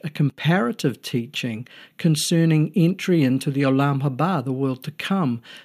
a comparative teaching concerning entry into the Olam Haba, the world to come,